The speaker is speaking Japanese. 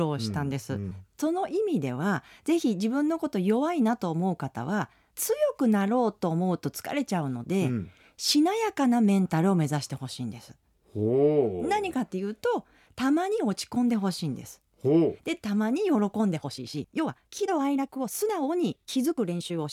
労したんです。うんうん、その意味では、ぜひ自分のこと弱いなと思う方は、強くなろうと思うと疲れちゃうので、うん、しなやかなメンタルを目指してほしいんです。何かっていうとたまに落ち込んでほしいんです。でたまに喜んでほしいし要は喜怒哀楽を素直に気づく練習を